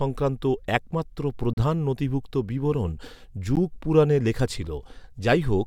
সংক্রান্ত একমাত্র প্রধান নথিভুক্ত বিবরণ যুগ পুরাণে লেখা ছিল। যাইহোক,